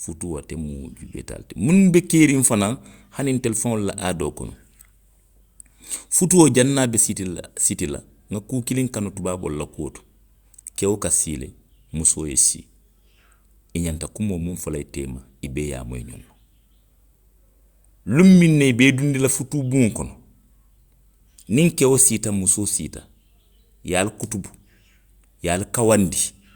futuo mu juubee taa le ti. Muŋ be keeriŋ fanaŋ. hani ntelu faŋolu la aadoo kono. futuo janniŋ a be siti la. siti la, nŋa kuu kiliŋ kanu tubaaboolu la kuo to. Keo ka sii le, musoo ye sii, i ňanta kumoo miŋ fo la i teema, i bee ye a moyi ňoŋ na. Luŋ miŋ na i be i dunndi la futuu buŋo kono. niŋ keo siita, musoo siita. i ye ali kutubu, i ye ali kaawandi,